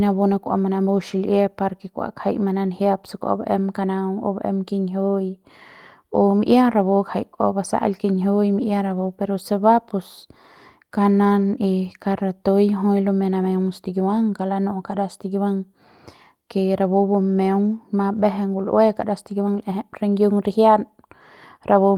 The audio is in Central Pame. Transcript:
napu ne kua manamu xil'ie par ke kua jai mananjiap se kua ba'em kanaung o kua ba'em kinjiuiñ o mi'ia rapu jai kua basa'ail kinjiuiñ mi'ia rapu pero se ba pus kanan y kauk ratui jui lumeiñ manameung stikiuang kauk lanu'u kara stikiuang ke rapu bumeung ma beje ngul'ue kara stikiuang l'eje ringiung rijian rapu